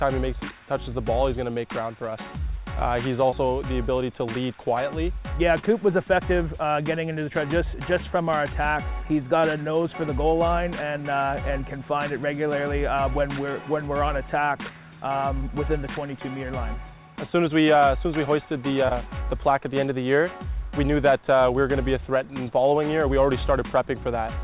time he makes touches the ball, he's going to make ground for us. Uh, he's also the ability to lead quietly. Yeah, Coop was effective uh, getting into the trap just, just from our attack. He's got a nose for the goal line and, uh, and can find it regularly uh, when, we're, when we're on attack um, within the 22 meter line. As soon as we, uh, as soon as we hoisted the, uh, the plaque at the end of the year, we knew that we were going to be a threat in the following year. We already started prepping for that.